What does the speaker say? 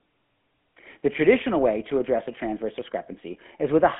The traditional way to address a transverse discrepancy is with a